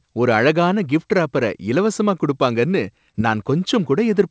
ஒரு அழகான கிஃப்ட்ராப்பர இலவசமா குடுப்பாங்கனு நான் கொஞ்சம்கூட